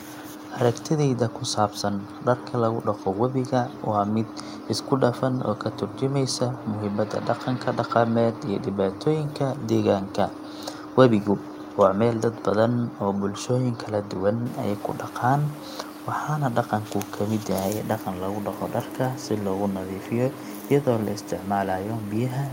Aragtideyda ku saabsan dharka lagu dhaqo wabiga waa mid isku dhafan oo ka tarjumaysa muhiimadda dhaqanka dhaqameed iyo dhibaatooyinka deegaanka. Wabigu waa meel dad badan oo bulshooyin kala duwan ay ku dhaqaan, waxaana dhaqanku ka mid yahay dhaqan lagu dhaqo dharka si loogu nadiifiyo iyadoo la isticmaalayo biyaha